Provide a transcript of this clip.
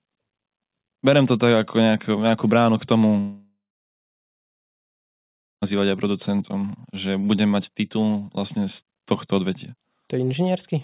berem to tak ako nejakú, nejakú bránu k tomu nazývať aj producentom, že budem mať titul vlastne z tohto odvetia. To je inžiniersky?